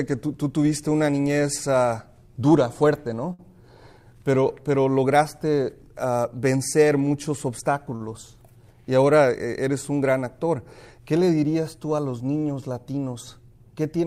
que tú, tuviste una niñez ah, dura, fuerte, ¿no? Pero, pero lograste ah, vencer muchos obstáculos y ahora eh, eres un gran actor. ¿Qué le dirías tú a los niños latinos? ¿Qué tienen,